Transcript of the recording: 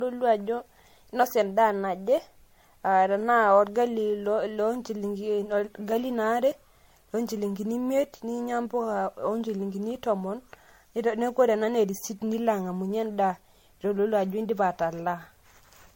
naitodolu ajo, inosa edaa naje, aa tenaa irgalin loo nchilinkini aa irgalin aare, loo nchilinkini imiet, ninyia mpuka oo nchilinkini tomon, neeku ore ena naa e receipt nilo angamiunye edaa. nitodolu ajo idipa atalaaa.